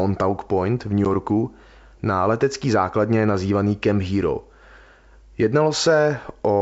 Montauk Point v New Yorku na letecký základně nazývaný Camp Hero. Jednalo se o